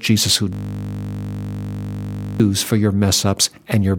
Jesus who dues for your mess ups and your